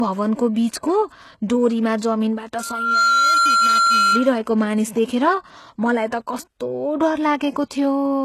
भवनको बिचको डोरीमा जमिनबाट सयौँ फिट माथि हिँडिरहेको मानिस देखेर मलाई त कस्तो डर लागेको थियो।